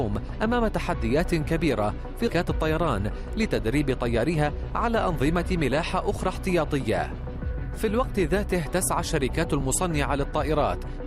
أمام تحديات كبيرة في شركات الطيران لتدريب طياريها على أنظمة ملاحة أخرى احتياطية في الوقت ذاته تسعى الشركات المصنعة للطائرات